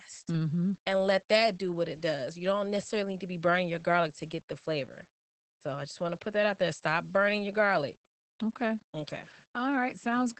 mm-hmm. and let that do what it does. You don't necessarily need to be burning your garlic to get the flavor. So I just want to put that out there. Stop burning your garlic. Okay. Okay. All right. Sounds